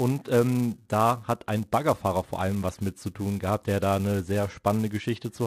und ähm, da hat ein Baggerfahrer vor allem was mit zu tun gehabt, der da eine sehr spannende Geschichte zu